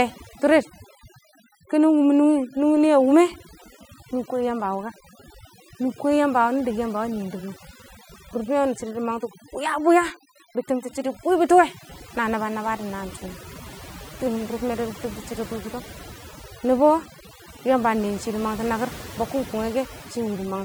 tʊrɪd kɪnɪ wʊm nunghin nɪyɛ, nughin nɪyɛ a wʊmɛ nɪ kwɛ yamba wʊ ka nɪ kwɛ yamba nɪ dɪk yamba a nɪɪn dɪrr nɪyɛ, durtɪmɛ wɪnɪ shɪdɔ dɪ mangtɔ bwɪya bwɪya bɪ tɪmtɔ shɪdɔ bwɪbɪtɔ wɛ na naba nabadɔ naan shʊnɛ, shɪnɪn dʊrtɪmɛ dɪ tɪmtɔ shɪdɔ bwɪbɪtɔ. Nɪbɔ yamba a nɛ ɪng nakɪr bɔbkɪn kʊngɛ kɛ ɪng shɪ wɪ dɪ mangtɔ,